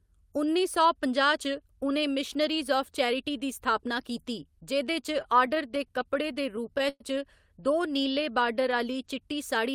उन्नी सौ पंजाह्‌ च, उ'नें मिशनरीज आफ चैरिटी दी स्थापना कीती, जेह्‌‌‌दे च आर्डर दे कप्पड़े दे रूपै च दो नीले बार्डर आह्‌ली चिट्टी साढ़ी